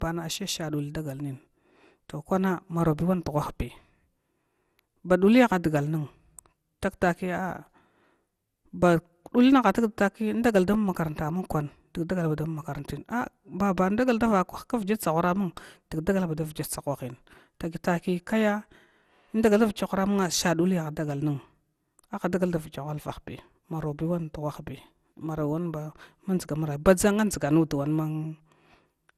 baban ashe sha duli dagal nin, to kwan marobiwan dughanbi baduli aha dugnun takiya in daga dama makarant amu abasa ina a vigya tsaghara amn dgdaga ba vigya tsahwahim tagitaki, kay in daga tsahwara amun sha adul aha dagal num aha dago dvgy whalvahbu marowi uwar budʒadugan